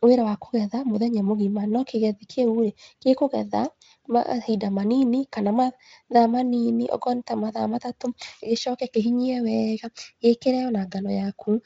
wĩra wa kũgetha mũthenya mũgima no kĩgethi kĩu rĩ, gĩkũgetha mahinda manini kana mathaa manini okorwo nĩ ta mathaa matatũ gĩcoke kĩhinyie weega gĩĩkĩre ona ngano yaku